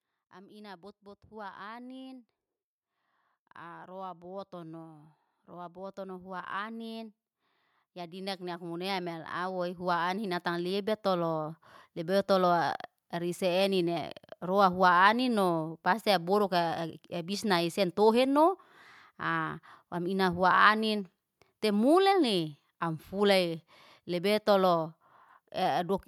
Am ina botbot fua anin, aroa botono. Aroa botono hua anin, yadindak nia akumunea mel awoi fua an hina tal lebe tolo. Lebe tolo aa ariseenine, roa hua anin no, pasti aboruk ka aa ebis nai sentohen no, aa wam ina hua anin, te muli lee. Am fuley lebetolo, ee doug